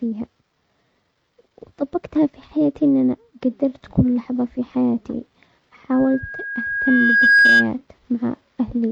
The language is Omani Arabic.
فيها وطبقتها في حياتي ان انا قدرت كل لحظة في حياتي حاولت اهتم بذكريات مع اهلي